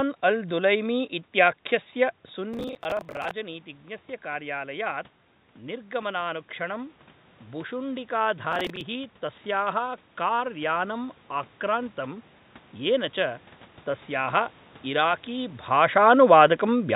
अल् Dulaimi इत्याख्यस्य सुन्नीअरब् राजनीतिज्ञस्य कार्यालयात् निर्गमनानुक्षणं भुशुण्डिकाधारिभिः तस्याः कार् यानम् आक्रान्तं येन च तस्याः इराकीभाषानुवादकं